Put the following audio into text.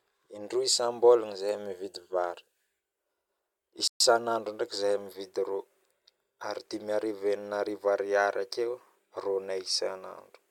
indro isambolagna zahay mividy vary isanandro ndraiky zahay mividy rô, ary dimiarivo eninarivo ar eke ô rônay isanandro